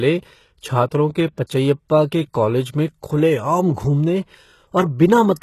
पहले छात्रों के पचैयप्पा के कॉलेज में खुले-आम घूमने और बिना मतलब